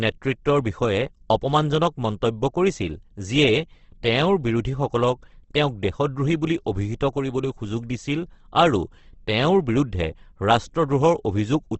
নেতৃত্বৰ বিষয়ে অপমানজনক মন্তব্য কৰিছিল যিয়ে তেওঁৰ বিৰোধীসকলক তেওঁক দেশদ্ৰোহী বুলি অভিহিত কৰিবলৈ সূযোগ দিছিল, আৰু তেওঁৰ বিৰুদ্ধে ৰাষ্ট্ৰদ্ৰোহৰ অভিযোগ